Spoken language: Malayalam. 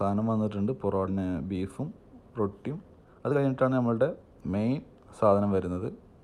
സാധനം വന്നിട്ടുണ്ട് പൊറോട്ട പിന്നെ ബീഫും റൊട്ടിയും അത് കഴിഞ്ഞിട്ടാണ് നമ്മളുടെ മെയിൻ സാധനം വരുന്നത്